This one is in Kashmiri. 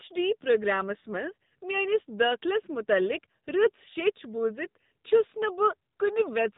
ڈی پروگرامس منز میٲنس دٲخلس متعلق رٕژ شیٚچھ بوٗزتھ چھس نہٕ بہٕ کنہِ